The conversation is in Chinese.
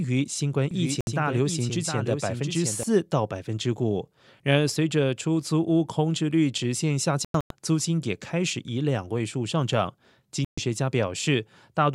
于新冠疫情大流行之前的百分之四到百分之五。然而，随着出租屋空置率直线下降，租金也开始以两位数上涨。经学家表示，大